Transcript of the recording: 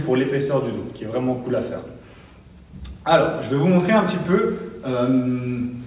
pour l'épaisseur du dos, qui est vraiment cool à faire. Alors, je vais vous montrer un petit peu, euh,